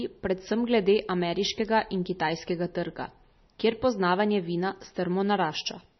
predvsem glede ameriškega in kitajskega trga, kjer poznavanje vina strmo narašča.